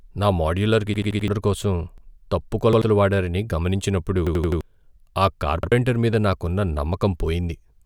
నా modular kitchen order కోసం తప్పు కొలతలు వాడారని గమనించినప్పుడు ఆ కార్పెంటర్ మీద నాకున్న నమ్మకం పోయింది.